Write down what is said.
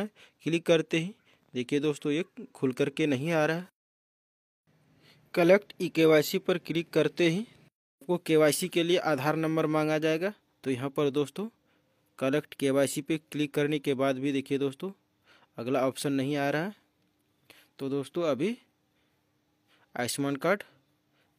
है क्लिक करते ही देखिए दोस्तों ये खुल करके नहीं आ रहा है कलेक्ट ई के पर क्लिक करते ही आपको के के लिए आधार नंबर मांगा जाएगा तो यहाँ पर दोस्तों कलेक्ट के पे क्लिक करने के बाद भी देखिए दोस्तों अगला ऑप्शन नहीं आ रहा है तो दोस्तों अभी आयुष्मान कार्ड